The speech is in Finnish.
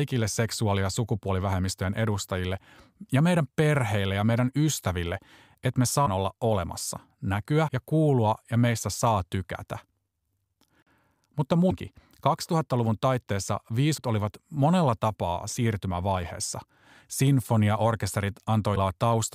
kaikille seksuaali- ja sukupuolivähemmistöjen edustajille ja meidän perheille ja meidän ystäville, että me saadaan olla olemassa, näkyä ja kuulua ja meistä saa tykätä. Mutta muutenkin, 2000-luvun taitteessa viisut olivat monella tapaa siirtymävaiheessa. Sinfoniaorkesterit antoi tilaa